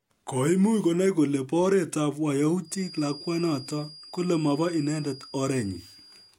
koimuch konae kole be oret ab wayaudik lakwanoto kole mobo inendet oree nyiny